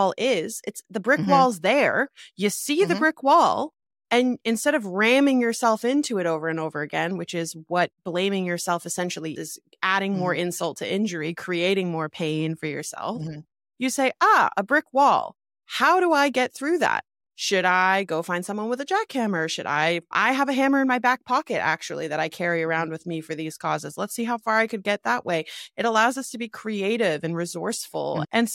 is. It's the brick mm-hmm. wall's there. You see mm-hmm. the brick wall. And instead of ramming yourself into it over and over again, which is what blaming yourself essentially is adding mm-hmm. more insult to injury, creating more pain for yourself, mm-hmm. you say, ah, a brick wall. How do I get through that? Should I go find someone with a jackhammer? Should I? I have a hammer in my back pocket, actually, that I carry around with me for these causes. Let's see how far I could get that way. It allows us to be creative and resourceful. Mm-hmm. And